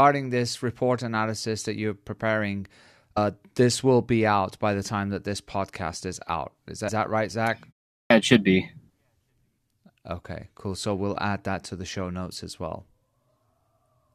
regarding this report analysis that you're preparing, uh, this will be out by the time that this podcast is out. Is that that right, Zac? Yeah, it should be. Okay, cool. So we'll add that to the show notes as well.